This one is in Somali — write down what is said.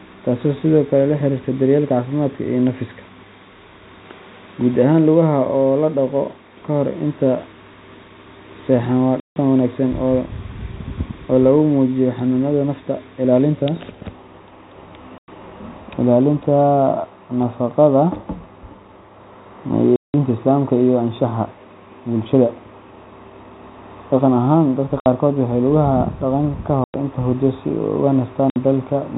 nastaan daalka